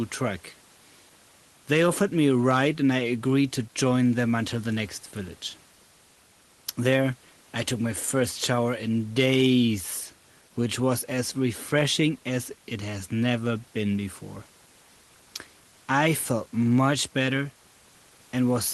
truck. They offered me a ride and I agreed to join them until the next village. There, I took my first shower in days, which was as refreshing as it has never been before. I felt much better and was